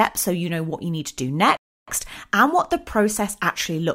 steps so you know what you need to do next and what the process actually looks